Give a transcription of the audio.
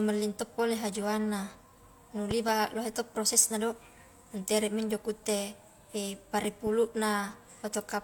malling to pole hajuanna, nu liba lohe to prosesna do, anteremi injo kutte pare puluna atauka